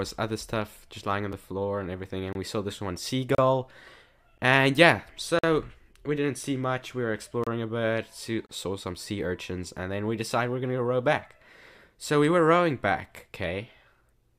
was other stuff just lying on the floor and everything. And we saw this one seagull and yeah, so we didn't see much. We were exploring a bit, saw some sea urchins, and then we decided we we're gonna go row back. So we were rowing back, okay?